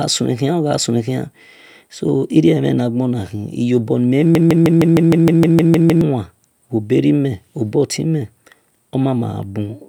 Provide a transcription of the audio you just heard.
oghasuen so irior emhen na gbona khi so iyobor nime olewhan bho berimen bho bor timeh oma ma ma ghabu